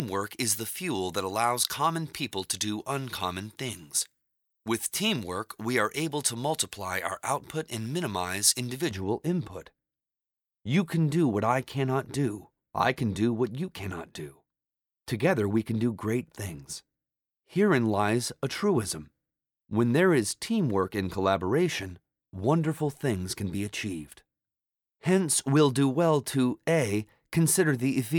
Teamwork is the fuel that allows common people to do uncommon things. With teamwork, we are able to multiply our output and minimize individual input. You can do what I cannot do I can do what you cannot do. Together we can do great things. Herein lies a truism. When there is teamwork and collaboration, wonderful things can be achieved. Hence, we'll do well to A. Consider the